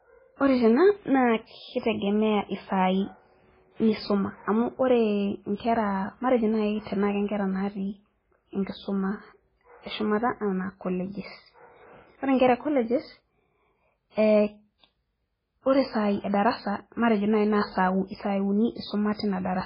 ore tena naa kitegemeya isaii nisuma matejo naaji tenaa kenkera natii enkisuma eshumata naa kolej, ore ikera ekolejes matejo naaji isaii uni isuma tina darasa,